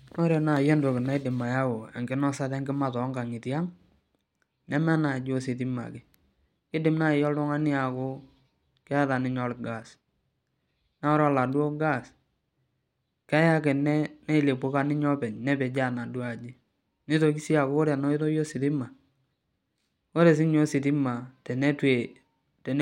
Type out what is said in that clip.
Ore naaji naidim ayau enkinosata enkima toonkang'itie ang nemenaaji entoki nayau neme ositima ake keidim naaji oltung'ani aaku keeta ninye orgas naa ore oladuo gas keeya ake neilipuka openy neponaa enaduo aji neitoki sii aku ore enoitoi ositima ore siininye ositima